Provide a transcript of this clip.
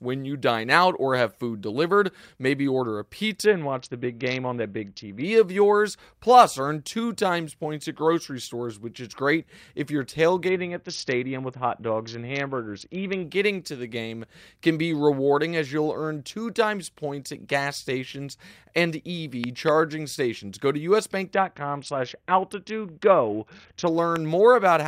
when you dine out or have food delivered. Maybe order a pizza and watch the big game on that big TV of yours. Plus, earn two times points at grocery stores, which is great if you're tailgating at the stadium with hot dogs and hamburgers. Even getting to the game can be rewarding as you'll earn two times points at gas stations and EV charging stations. Go to usbank.com slash altitude go to learn more about